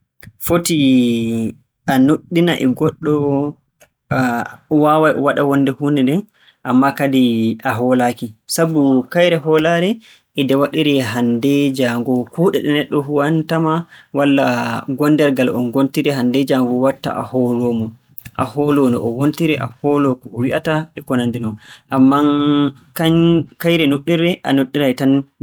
Foti a nuɗɗina e goɗɗo waaway o waɗa wonnde huunde nden. Ammaa kadi a hoolaaki. Sabu kayre hoolaare e nde waɗiree hannde-jaango. Kuuɗe ɗe neɗɗo huwanta ma, walla gonndal ngal on ngontiri hannde-jaango, waɗta a hooloo-mo. A hooloo no o wontiri, a hooloo ko o wi'ata, e ko nanndi non. Ammaa kann- kayre nuɗɗirre, a nuɗɗiray tan